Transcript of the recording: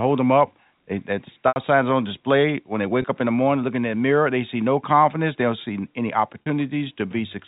hold them up. They, that stop signs on display. When they wake up in the morning, look in their mirror, they see no confidence. They don't see any opportunities to be